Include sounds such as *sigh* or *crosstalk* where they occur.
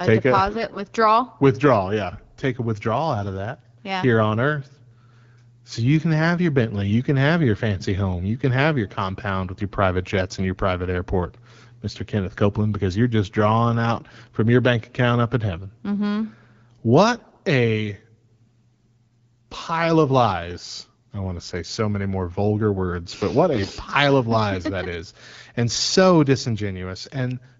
Take deposit, a, withdrawal. Withdrawal, yeah. Take a withdrawal out of that yeah. here on Earth. So you can have your Bentley, you can have your fancy home, you can have your compound with your private jets and your private airport, Mr. Kenneth Copeland, because you're just drawing out from your bank account up in heaven. Mm-hmm. What a pile of lies I want to say so many more vulgar words, but what a pile of lies that is. *laughs* And so disingenuous and